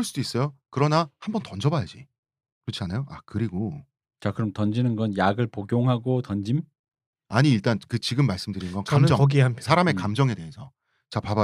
수도 있어요. 그러나 한번 던져봐야지. 그렇지 않아요? 아 그리고 자 그럼 던지는 건 약을 복용하고 던짐? 아니 일단 그 지금 말씀드린 건 감정 거기에 한... 사람의 음. 감정에 대해서 자 봐봐요